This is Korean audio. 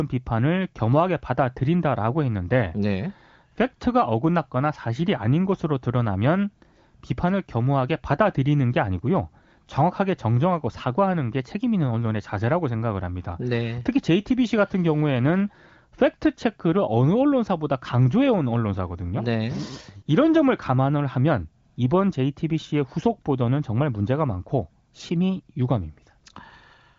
비판을 겸허하게 받아들인다라고 했는데 네. 팩트가 어긋났거나 사실이 아닌 것으로 드러나면 비판을 겸허하게 받아들이는 게 아니고요. 정확하게 정정하고 사과하는 게 책임 있는 언론의 자세라고 생각을 합니다. 네. 특히 JTBC 같은 경우에는 팩트 체크를 어느 언론사보다 강조해 온 언론사거든요. 네. 이런 점을 감안을 하면 이번 JTBC의 후속 보도는 정말 문제가 많고 심히 유감입니다.